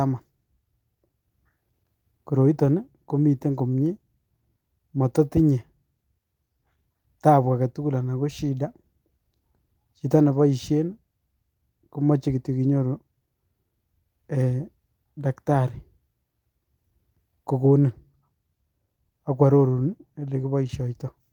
taman koroiton komiten komie matatinye taabu agetugul anan koshida chito neboisien komache kityo kinyoru eeh daktari kokonin akwarorun olekiboisioitoi.